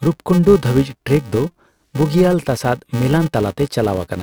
ᱨᱩᱯᱠᱩᱱᱰᱩ ᱫᱷᱟᱹᱵᱤᱡ ᱴᱨᱮᱠ ᱫᱚ ᱵᱩᱜᱤᱭᱟᱞ ᱛᱟᱥᱟᱫ ᱢᱮᱞᱟᱱ ᱛᱟᱞᱟᱛᱮ ᱪᱟᱞᱟᱣ ᱟᱠᱟᱱᱟ